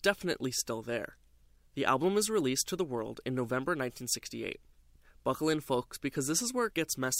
definitely still there. The album is released to the world in November 1968. Buckle in, folks, because this is where it gets messy.